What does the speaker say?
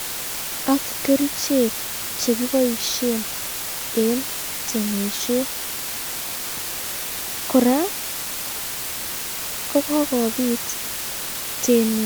ak kerichek chekiboisyen eng temisyet, koraa ko kikobit temik